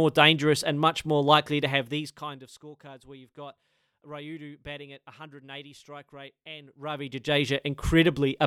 more dangerous and much more likely to have these kind of scorecards where you've got Rayudu batting at 180 strike rate and Ravi Jadeja incredibly